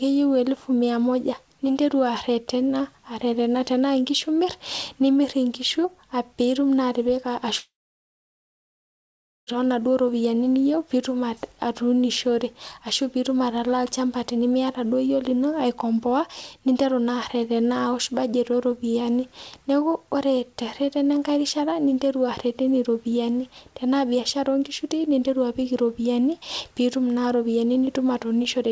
keyie elfu Mia moja. Niteru arretena, arretena. Tenaa inkishu imirr, nimirr inkishu piitum naa atipika ashu oo naduo ropiyiani niyieu piitum atuunishore ashu piitum atalaa olchamba tenemiata duo iyie olino aikomboa ninteru naa arretena aosh budget oo ropiyiani. Neeku ore terreten enkae rishata ninteru arreten iropiyiani. Tenaa biashara oo nkishu itii ninteru apik iropiyiani piitum naa iropiyiani nitum atuunishore